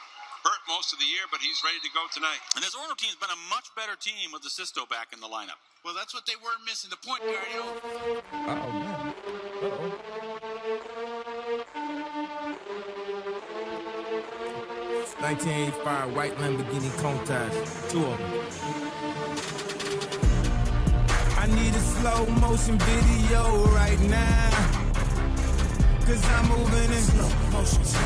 Hurt most of the year, but he's ready to go tonight. And this Orono team's been a much better team with DeSisto back in the lineup. Well, that's what they were missing, the point guard. You know? Uh-oh, man. Uh-oh. 1985 white Lamborghini Countach, two of them. I need a slow motion video right now cause I'm moving in slow motion, slow